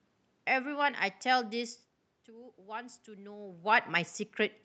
everyone I tell this to wants to know what my secret